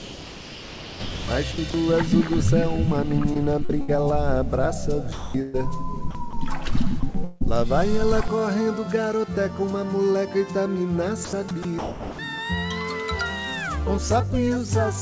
Baixo do azul do céu, uma menina brinca, ela abraça a vida. Lá vai ela correndo, garoteca, uma moleca e tamina tá sabida. Um sapo e um saci